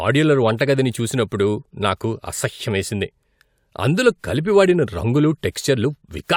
Modular వంటగదిని చూసినప్పుడు నాకు అసహ్యమేసింది. అందులో కలిపి వాడిన రంగులు, టెక్స్చర్లు వికారం